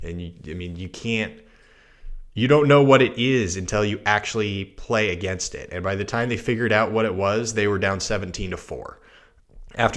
And you, I mean, you can't, you don't know what it is until you actually play against it. And by the time they figured out what it was, they were down 17 to 4. After